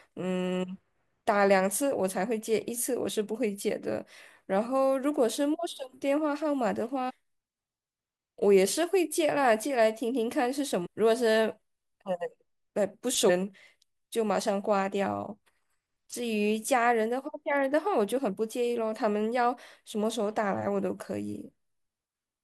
嗯，打两次我才会接，一次我是不会接的。然后如果是陌生电话号码的话。我也是会借啦，借来听听看是什如果是呃呃不熟人，就马上挂掉。至于家人的话，家人的话我就很不介意咯，他们要什么时候打来我都可以。